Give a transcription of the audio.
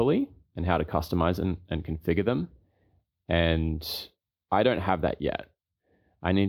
properly and how to customize and, and configure them. And I don't have that yet. I need